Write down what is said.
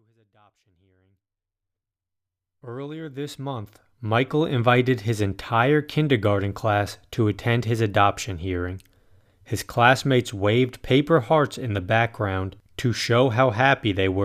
his adoption hearing. Earlier this month, Michael invited his entire kindergarten class to attend his adoption hearing. His classmates waved paper hearts in the background to show how happy they were